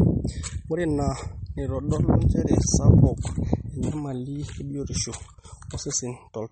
ore ina neitodolu njere sapuk enyamali ebiotishu osesen